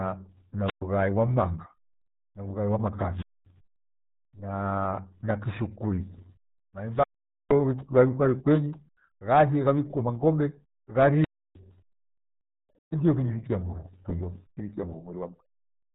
na bhughai bha mmanja na bhughai bha makhani na na kishukuri maemba ghakora ghabhikwa rukwenyi ghashe ghabhikiwe makombe gharighwe nikyo kijo kyebhikia nguju mwiri wapfwo.